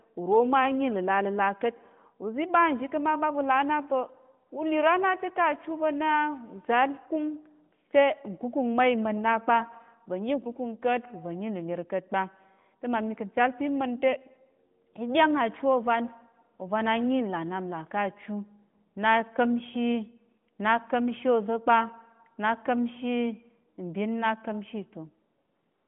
Uro ma á nyi nləlaləla ka̱t uzi̱ i ɓa nzhi kuma ɓa ɓu là á na pa̱ u lir á na chit ká̱ achu va̱ na uza̱ á kúng te nkúkung ma i ma̱t na kpa va̱ nyi nkúkung ka̱t uva̱ nyi nlilir ka̱t kpa. Te mma mi kà̱ nchal pa̱ í ma̱n te í ɗyáng achu ôvan ovan á nyi nlà nnap nlà ká̱ achu na á ka̱mshi yi, na á ka̱mshi oza̱ kpa, na á ka̱mshi mbin, na á ka̱mshi ìtong.